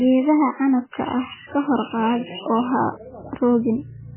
Geedaha canabka ah kor u qaad oo ha rogin.